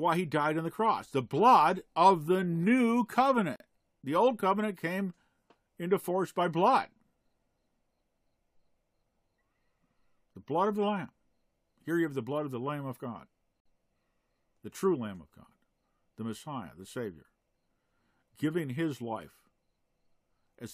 why he died on the cross. The blood of the new covenant. The old covenant came into force by blood. The blood of the Lamb. Here you have the blood of the Lamb of God, the true Lamb of God, the Messiah, the Savior, giving his life as